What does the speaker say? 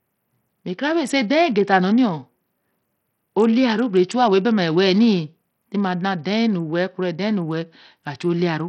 eka re be koo oso daa getta nno nni oleya ru bere chu wa ba ewe-l ni tima na edan nu we-l kure daa nu we-l, nga chu le ya ru